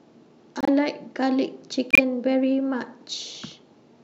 I like Garlic Chicken very much